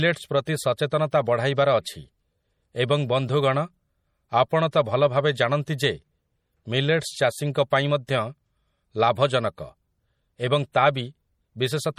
millets ପ୍ରତି ସଚେତନତା ବଢ଼ାଇବାର ଅଛି ଏବଂ ବନ୍ଧୁଗଣ, ଆପଣ ତ ଭଲଭାବେ ଜାଣନ୍ତି ଯେ ମିଲେଟ୍ସ, ଚାଷୀଙ୍କ ପାଇଁ ମଧ୍ୟ ଲାଭଜନକ ଏବଂ ତା ବି ବିଶେଷତଃ